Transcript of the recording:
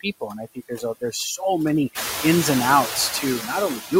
people. And I think there's a, there's so many ins and outs to not only doing